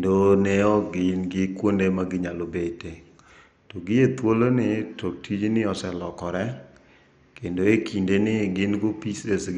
kendo ne okgin gi kuonde maginyalo bete. To gi e thulo ni to tijni oselokore, kendo e kindeni gin gi opises